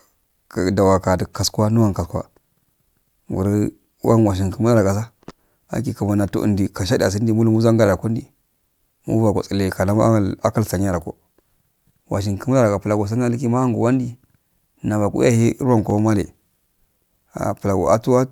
ah dawaka kasugh waka nuwanka kwa ungun wan wanaka mula saka aki kumani ods indigi keshadi wasun mulungi zada mungi mubo tsale ah ankol saniya ranko oshiki mala roko washiki mula roko pulo so ndai man ko wandi neko waya he ranko male ah pulangi tuwan